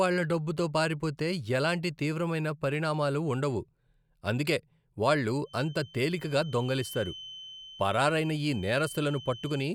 వాళ్ళ డబ్బుతో పారిపోతే ఎలాంటి తీవ్రమైన పరిణామాలు ఉండవు, అందుకే వాళ్ళు అంత తేలికగా దొంగిలిస్తారు. పరారైన ఈ నేరస్థులను పట్టుకుని